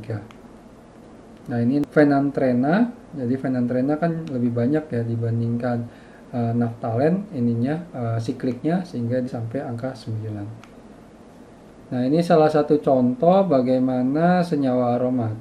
tiga. Nah, ini fenantrena. Jadi fenantrena kan lebih banyak ya dibandingkan uh, naftalen ininya uh, sikliknya sehingga sampai angka 9. Nah, ini salah satu contoh bagaimana senyawa aromatik